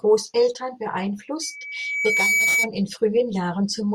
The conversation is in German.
Großeltern beeinflusst, begann er schon in frühen Jahren zu